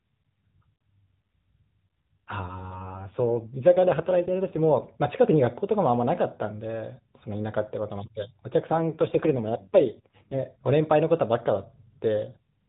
ああ、そう、居酒屋で働いている時も、まあ、近くに学校とかもあんまなかったんで、その田舎ってこともあって、お客さんとして来るのもやっぱりね、ご年配の方ばっかだって、